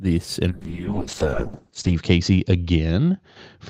this interview with uh, Steve Casey again for